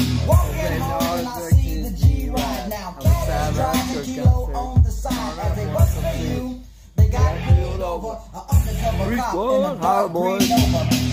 Walking home, and I see the G ride. now. Cats driving kilo on the side as they bust for you. They got pulled over, an undercover cop in a dark green